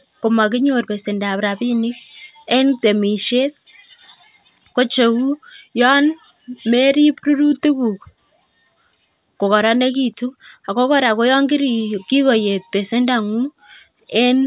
komakinyor besendab rapinik en temishet ko cheu yon merip rurutikuk kokoronekitu. Ako kora koyon kikoyet besendang'ung eng